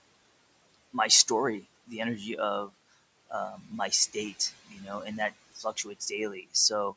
my story, the energy of um, my state, you know, and that fluctuates daily. So